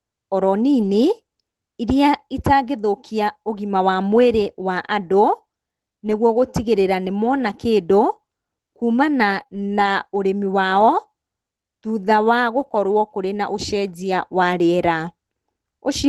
oro nini, iria itangĩthũkia ũgima wa mwĩrĩ wa andũ, nĩguo gũtigĩrĩra nĩmona kĩndũ kumana na ũrĩmi wao thutha wa gũkorwo kũrĩ na ũcenjia wa rĩera. Ũcio